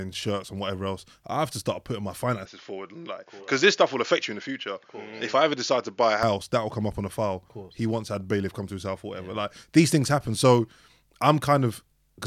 shirts and whatever else, I have to start putting my finances forward and like because cool. this stuff will affect you in the future. Cool. If I ever decide to buy a house, that will come up on the file. He once had bailiff come to his house or whatever. Yeah. Like these things happen. So I'm kind of because